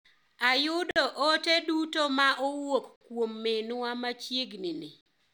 Ayudo ote duto ma owuok kuom minwa machieg ni ni.